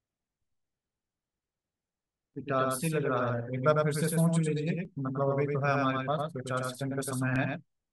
इटारसी लग रहा है एक बार फिर से सोच लीजिए मतलब अभी तो है हमारे पास दो चार सेकंड का समय है